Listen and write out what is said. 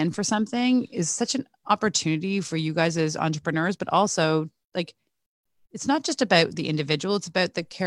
for something is such an opportunity for you guys as entrepreneurs, but also like it's not just about the individual, it's about the character